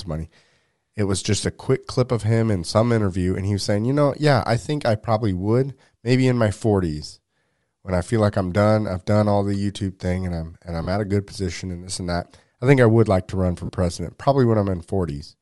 of money. It was just a quick clip of him in some interview, and he was saying, You know, yeah, I think I probably would, maybe in my 40s, when I feel like I'm done, I've done all the YouTube thing and I'm and I'm at a good position and this and that. I think I would like to run for president, probably when I'm in 40s.